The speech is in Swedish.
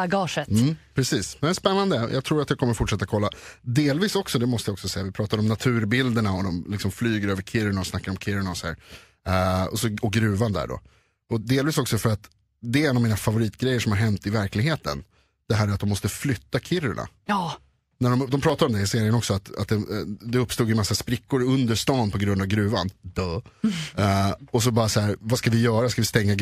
bagaget? Mm. Precis, men spännande. Jag tror att jag kommer fortsätta kolla. Delvis också, det måste jag också säga, vi pratade om naturbilderna och de liksom flyger över Kiruna och snackar om Kiruna och så här. Uh, och, så, och gruvan där då. Och delvis också för att det är en av mina favoritgrejer som har hänt i verkligheten. Det här är att de måste flytta Kiruna. Ja. När de, de pratar om det i serien också, att, att det, eh, det uppstod en massa sprickor under stan på grund av gruvan. Duh. Uh, och så bara så här, vad ska vi göra? Ska vi stänga